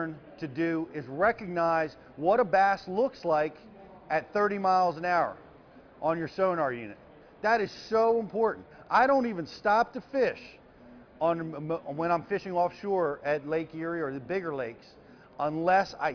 to do is recognize what a bass looks like at 30 miles an hour on your sonar unit. That is so important. I don't even stop to fish on, when I'm fishing offshore at Lake Erie or the bigger lakes unless I